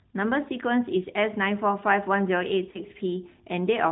number sequence is S nine four five one zero eight six P and date of